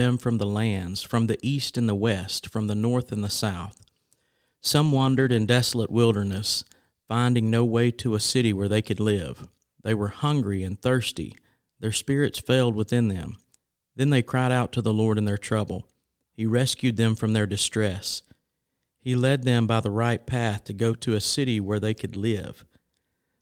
them from the lands, from the east and the west, from the north and the south. Some wandered in desolate wilderness, finding no way to a city where they could live. They were hungry and thirsty. Their spirits failed within them. Then they cried out to the Lord in their trouble. He rescued them from their distress. He led them by the right path to go to a city where they could live.